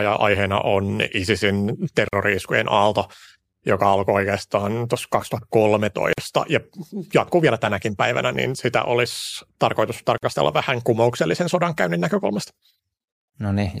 ja aiheena on ISISin terroriiskujen aalto, joka alkoi oikeastaan tuossa 2013 ja jatkuu vielä tänäkin päivänä, niin sitä olisi tarkoitus tarkastella vähän kumouksellisen käynnin näkökulmasta. No niin,